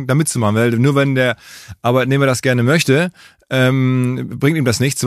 da mitzumachen, weil nur wenn der Arbeitnehmer das gerne möchte, ähm, bringt ihm das nichts,